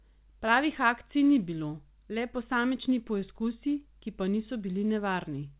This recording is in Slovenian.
Pravih akcij ni bilo, le posamični poizkusi, ki pa niso bili nevarni.